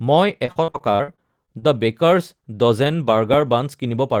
মই এশ টকাৰ the baker's dozen burger buns কিনিব